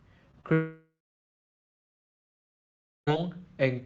Sotong and